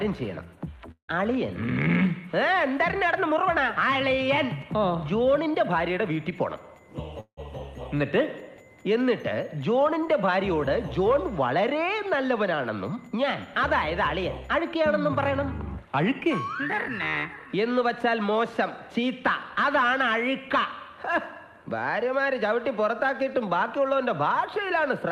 കാര്യം ചെയ്യണം അളിയൻ എന്തായിരുന്നു നടന്ന് മുറിവണ അളിയൻ ജോണിന്റെ ഭാര്യയുടെ വീട്ടിൽ പോണം എന്നിട്ട് എന്നിട്ട് ജോണിന്റെ ഭാര്യയോട് ജോൺ വളരെ നല്ലവനാണെന്നും ഞാൻ അതായത് അളിയൻ അഴുക്കിയാണെന്നും പറയണം അഴുക്ക് എന്ന് വച്ചാൽ മോശം ചീത്ത അതാണ് അഴുക്ക ഭാര്യമാര് ചവിട്ടി പുറത്താക്കിയിട്ടും ബാക്കിയുള്ളവന്റെ ഭാഷയിലാണ്